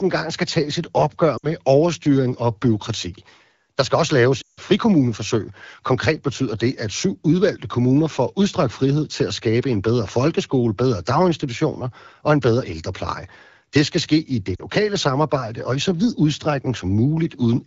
gang, skal tages et opgør med overstyring og byråkrati. Der skal også laves frikommuneforsøg. Konkret betyder det, at syv udvalgte kommuner får udstrakt frihed til at skabe en bedre folkeskole, bedre daginstitutioner og en bedre ældrepleje. Det skal ske i det lokale samarbejde og i så vid udstrækning som muligt uden